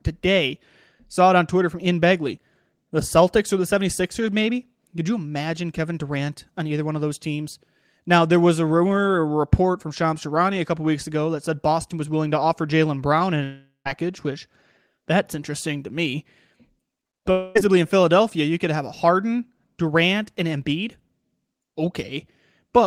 today. Saw it on Twitter from Ian Begley. The Celtics or the 76ers, maybe, could you imagine Kevin Durant on either one of those teams? Now, there was a rumor, a report from Shams Charania a couple weeks ago that said Boston was willing to offer Jaylen Brown in package, which that's interesting to me. But feasibly in Philadelphia, you could have a Harden, Durant, and Embiid. Okay. But